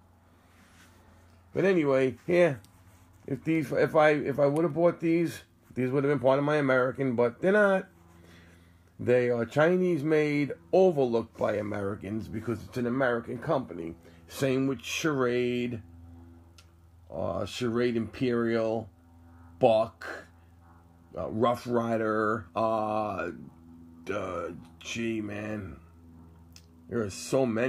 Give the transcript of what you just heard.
But anyway, yeah, if these, if I, if I would have bought these, these would have been part of my American, but they're not. They are Chinese made, overlooked by Americans because it's an American company. Same with Schrade, uh, Schrade Imperial, Buck, uh, Rough Rider. Uh, uh, gee, man, there are so many